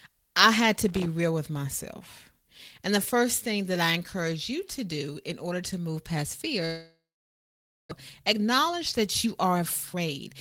I had to be real with myself. And the first thing that I encourage you to do in order to move past fear Acknowledge that you are afraid.